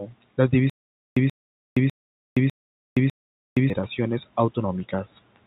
las divisiones federaciones autonómicas.